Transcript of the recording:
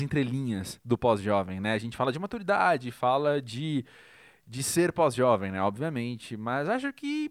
entrelinhas do pós-jovem, né? A gente fala de maturidade, fala de, de ser pós-jovem, né? Obviamente, mas acho que